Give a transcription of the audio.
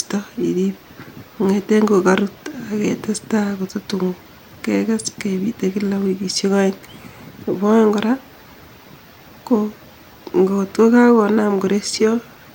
kong'eten kokarut ak ketesta kotatun keges kepite kila [wikisiek oeng'. Nebo oeng' kora ko ngot ko kagonam koresyo